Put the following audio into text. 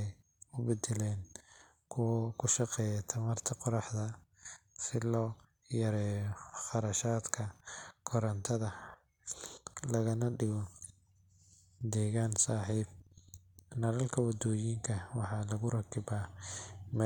u beddeleen kuwa ku shaqeeya tamarta qoraxda, si loo yareeyo kharashaadka korontada lagana dhigo deegaan-saaxiib. Nalalka waddooyinka waxaa lagu rakibaa